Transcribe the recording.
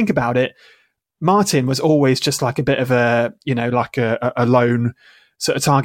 think about it, Martin was always just like a bit of a, you know, like a, a lone sort of target